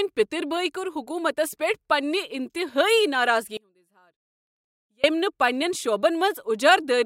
پتٕرۍ بٲے کوٚر حکومتس پیٹھ پنٛنہ انتہٲیی ناراضگی ییٚمۍ نہٕ پنٛنٮ۪ن شعبن منٛز اجارٕدٲری